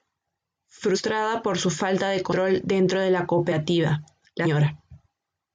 Frustrada por su falta de control dentro de la Cooperativa, la Sra.